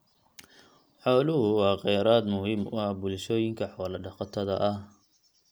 Xooluhu waa kheyraad muhiim u ah bulshooyinka xoolo-dhaqatada ah.